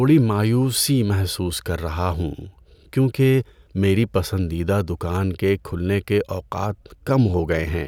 مایوسی محسوس کر رہا ہوں کیونکہ میری پسندیدہ دکان کے کھلنے کے اوقات کم ہو گئے ہیں۔